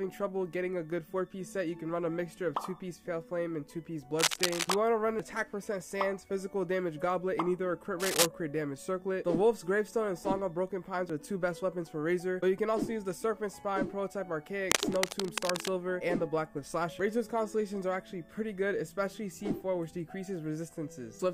trouble getting a good 4-piece set, you can run a mixture of 2-piece Pale Flame and 2-piece Bloodstain. You want to run an attack percent Sands, physical damage Goblet, and either a crit rate or crit damage Circlet. The Wolf's Gravestone and Song of Broken Pines the two best weapons for Razor, but you can also use the Serpent Spine, Prototype Archaic, Snow Tomb, Star Silver, and the Blackcliff Slasher. Razor's constellations are actually pretty good, especially C4 which decreases resistances. So if